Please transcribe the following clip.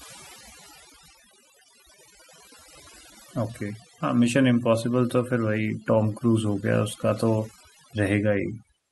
okay हाँ mission impossible तो फिर वही टॉम क्रूज हो गया उसका तो रहेगा ही